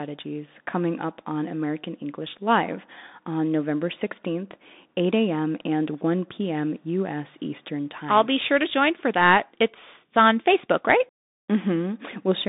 strategies coming up on American English Live on November 16th, 8 a.m. and 1 p.m. U.S. Eastern Time. I'll be sure to join for that. It's on Facebook, right? Mm-hmm. We'll share